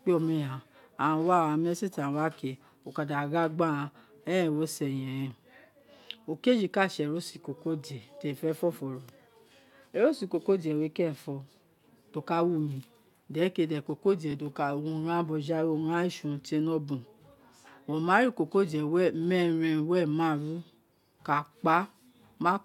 ghan aghan wa o aghan mu esete ghan wa ke e̱rẹn ẹroso ẹyẹn ren okeji ka ṣe ẹroso ikokodie te mi fe fo o̱fo ro eroso usosodie eē se̱re̱nfo do ka ovu ni dereke ikosodie wē ḏe oka wi ushan bojoghawe èè si lefun tie ni ọbọn meeren were maaru wo ka kpe wo ma